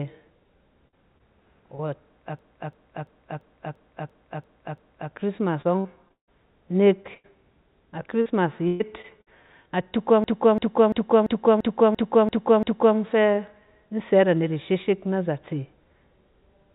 wɛt a christmas ↄng. A christmas yet atuk ↄng fɛ in sɛt anet isheshek azatse.